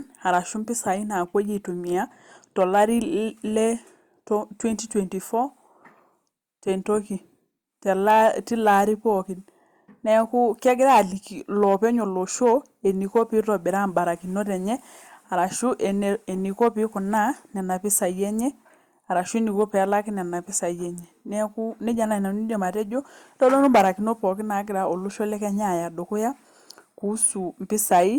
arashu mpisai naapuoi aitumia tolari lee 2024 tenilo atii pookin neeku kegirai aliki elopeny olosho eniko peitobiraa barakinot enye arashu enikoo peikuna Nena pisaai enye arashu eniko pelaki Nena pisai enye neeku nejia naaji nanu aidim atejo kitodolu mbarakinot pookin nagira olosho le Kenya Aya dukuya kuhusu mpisaai